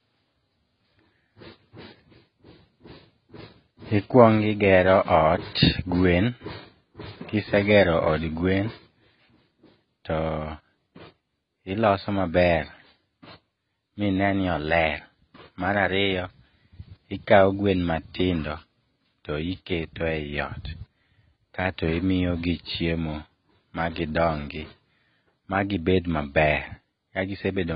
Ikwongigero ot, gwen, kisegero od gwen to iloso maber mine ni oler. Marariyo, ikawo gwen matindo to iketo eiot kaeto imiyogi chiemo magidongi magibed maber. Kagisebedo